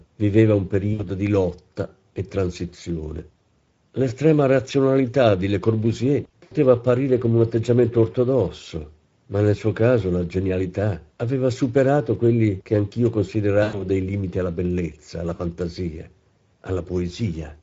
viveva un periodo di lotta e transizione. L'estrema razionalità di Le Corbusier poteva apparire come un atteggiamento ortodosso, ma nel suo caso la genialità aveva superato quelli che anch'io consideravo dei limiti alla bellezza, alla fantasia, alla poesia,